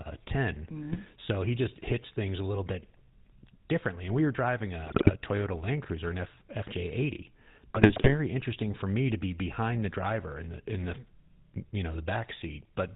10. Mm-hmm. So he just hits things a little bit differently. And we were driving a, a Toyota Land Cruiser, an F, FJ80, but it was very interesting for me to be behind the driver in the, in the, you know, the back seat, but